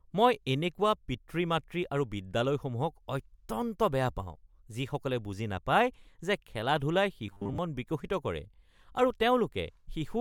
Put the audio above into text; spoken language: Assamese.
মই এনেকুৱা পিতৃ-মাতৃ আৰু বিদ্যালয়সমূহক অত্যন্ত বেয়া পাওঁ যিসকলে বুজি নাপায় যে খেলা-ধূলাই শিশুৰ মন বিকশিত কৰে আৰু তেওঁলোকে শিশুক